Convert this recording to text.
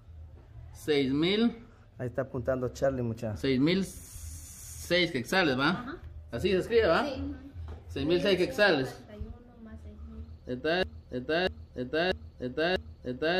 6000. Ahí está apuntando Charlie, muchachos. 6006 quexales, ¿va? Así se escribe, ¿va? Sí. 6006 quexales. Entonces este